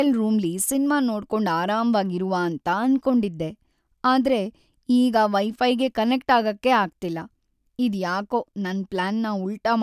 ರೂಮ್ಲಿ cinema ನೋಡ್ಕೊಂಡ್ ಅರಾಮ್ವಾಗಿ ಇರುವ ಅಂತ ಅನ್ಕೊಂಡಿದ್ದೆ, ಆದ್ರೆ ಈಗ ವೈಫೈಗೆ ಕನೆಕ್ಟ್ ಆಗಕೆ ಆಗ್ತಿಲ್ಲ, ಇದ್ ಯಾಕೋ ನನ್ ಪ್ಲಾನ್ನ ಉಲ್ಟಾ